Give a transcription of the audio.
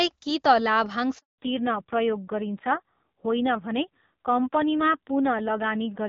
कि त लाभांश तिर्न प्रयोग गरिन्छ होइन भने कम्पनीमा पुनःलगानी